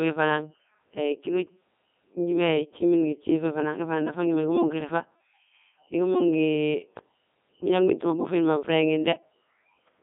we fana, he, ggilo gjimini ngi gjiif ge fana, ge fana nafa wi ma, ugí mo ngi girifa; Ugí mo ngi, biñaŋ mbiti buŧi wiindi ma freeŋinde,